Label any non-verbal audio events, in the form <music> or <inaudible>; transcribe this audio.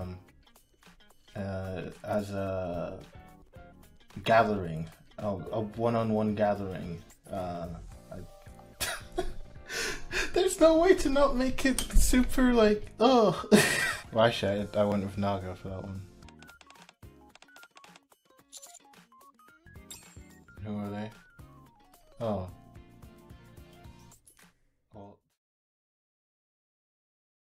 uh, as a gathering, a one-on-one -on -one gathering. Uh, I... <laughs> There's no way to not make it super like oh. <laughs> well, actually, I, I went with Naga for that one. Who are they? Oh. Well, <laughs> there they